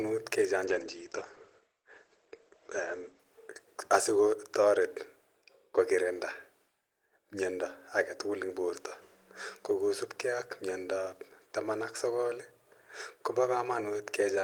kejachan chito asikotoret kogirinda myanda agetugul eng' porto kogosupkei ak myanda ab taman ak sogol kopa komanut kejachan